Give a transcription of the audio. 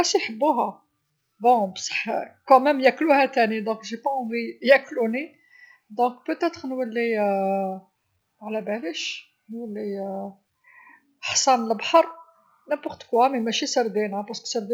الناس يحبوها، ولكن على اي حال ياكلوها تاني لذا لا احب يكلوني، لذا نولي ما علابليش نولي حصان لبحر أي شيء ولكن مشي سردينه لأن ساردين